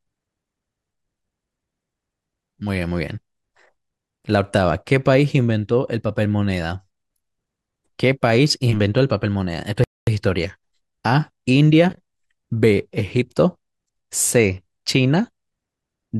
Muy bien, muy bien. La octava. ¿Qué país inventó el papel moneda? ¿Qué país inventó el papel moneda? Esto es historia. A, India. B, Egipto. C, China.